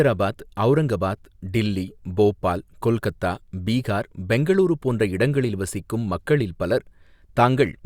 ஹைதராபாத், அவுரங்காபாத், டில்லி, போபால், கொல்கத்தா, பீகார், பெங்களூரு போன்ற இடங்களில் வசிக்கும் மக்களில் பலர் தாங்கள்